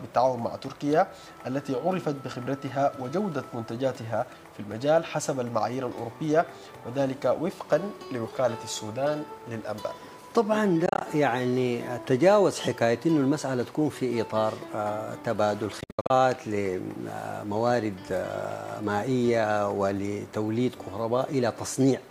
بالتعاون مع تركيا التي عرفت بخبرتها وجودة منتجاتها في المجال حسب المعايير الأوروبية وذلك وفقا لوكالة السودان للأنباء طبعا ده يعني تجاوز حكايه انه المساله تكون في اطار آه، تبادل خبرات لموارد آه، مائيه ولتوليد كهرباء الى تصنيع